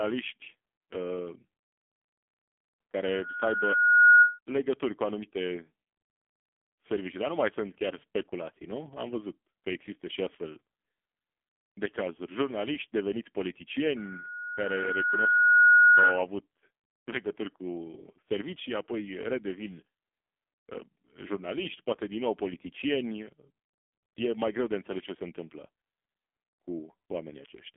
jurnaliști uh, care să aibă legături cu anumite servicii, dar nu mai sunt chiar speculații, nu? Am văzut că există și astfel de cazuri. Jurnaliști deveniți politicieni care recunosc că au avut legături cu servicii, apoi redevin uh, jurnaliști, poate din nou politicieni, e mai greu de înțeles ce se întâmplă cu oamenii aceștia.